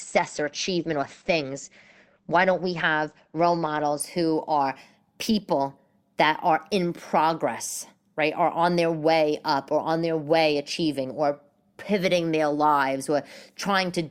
success or achievement or things. Why don't we have role models who are people that are in progress, right? Are on their way up or on their way achieving or pivoting their lives or trying to